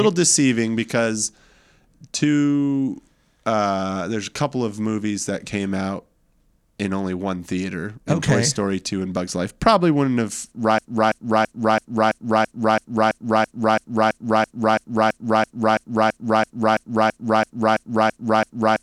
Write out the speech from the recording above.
little deceiving because two uh, there's a couple of movies that came out in only one theater. And okay. Toy Story 2 and Bugs Life probably wouldn't have rivaled